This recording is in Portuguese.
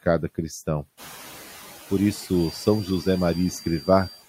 cada cristão. Por isso, São José Maria Escrivá